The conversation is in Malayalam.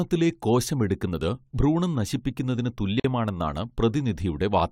ഭ്രൂണത്തിലെ കോശം എടുക്കുന്നത് ഭ്രൂണം നശിപ്പിക്കുന്നതിനു തുല്യമാണെന്നാണ് പ്രതിനിധിയുടെ വാദം